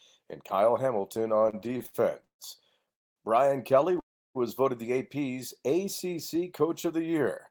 and Kyle Hamilton on defense. Brian Kelly was voted the AP's ACC Coach of the Year.